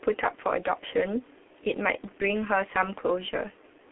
put up for adoption IT might bring her some closure